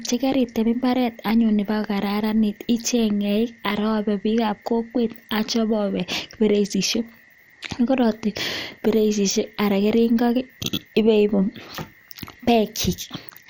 ak icheng eeeik kopatis ak iipuu peeek neikol